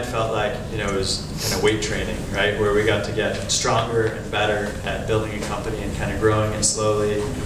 felt like you know it was kind of weight training, right? Where we got to get stronger and better at building a company and kind of growing it slowly and